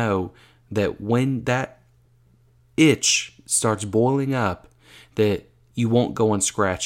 know that when that itch starts boiling up, that you won't go and scratch